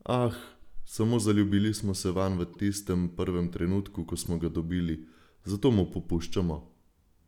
Ah, samo zaljubili smo se vanj v tistem prvem trenutku, ko smo ga dobili, zato mu popuščamo!